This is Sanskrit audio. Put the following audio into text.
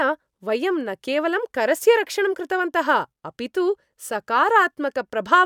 वयं न केवलं करस्य रक्षणं कृतवन्तः अपितु सकारात्मकप्रभावं